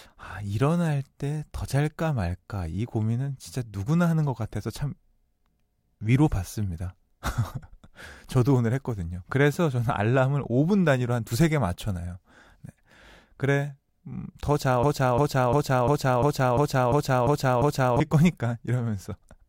아, 일어날 때 더 잘까 말까. 이 고민은 진짜 누구나 하는 것 같아서 참 위로받습니다. 저도 오늘 했거든요. 그래서 저는 알람을 5분 단위로 한 두세 개 맞춰놔요. 네. 그래, 음, 더 자. 거니까. 이러면서.